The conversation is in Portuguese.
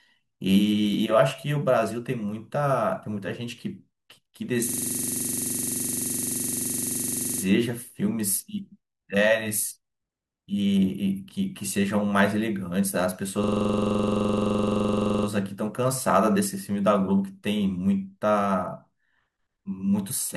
E, e eu acho que o Brasil tem muita, tem muita gente que, que, que deseja filmes e séries e, e que, que sejam mais elegantes. As pessoas aqui estão cansadas desse filme da Globo que tem muita, muito